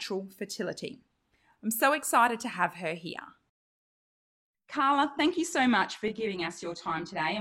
fertility. I'm so excited to have her here. Carla, thank you so much for giving us your time today